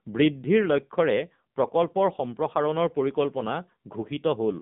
বৃদ্ধিৰ লক্ষ্যৰে প্ৰকল্পৰ সম্প্ৰসাৰণৰ পৰিকল্পনা ঘোষিত হল